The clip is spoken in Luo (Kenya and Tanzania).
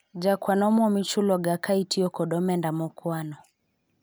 jakawan omwom ichulo ga ka itiyo kod omenda okwano